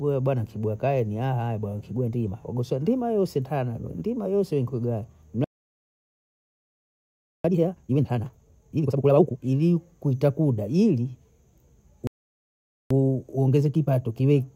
kubweha bwana kubweha kaya ni ahaaha bana kigwa ndima ugosowe ndima yoyose tana, ndima yoyose nkujaa mladi hea iwe ntana, ili kwa sabu kula wa huku ili kuitakuda, ili uongeze kipato kiwe